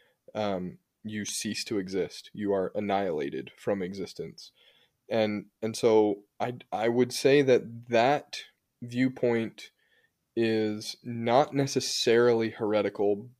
um, you cease to exist. You are annihilated from existence, and and so I I would say that that viewpoint is not necessarily heretical,